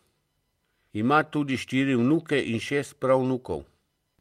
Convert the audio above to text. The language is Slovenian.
Ima tudi štiri vnuke in šest pravnukov.